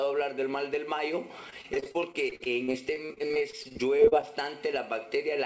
hablar del mal del mayo, es porque en este mes llueve bastante las bacterias, la